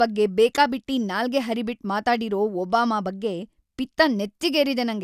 ಬಗ್ಗೆ‌ ಬೇಕಾಬಿಟ್ಟಿ ನಾಲ್ಗೆ ಹರಿಬಿಟ್ಟ್‌ ಮಾತಾಡಿರೋ ಒಬಾಮಾ ಬಗ್ಗೆ ಪಿತ್ತ ನೆತ್ತಿಗೇರಿದೆ ನಂಗೆ.